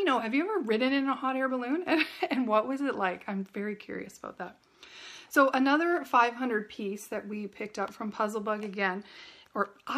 know, have you ever ridden in a hot air balloon? And, what was it like? I'm very curious about that. So another 500 piece that we picked up from Puzzle Bug again, or I